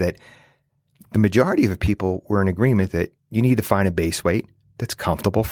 that the majority of people were in agreement that you need to find a base weight that's comfortable for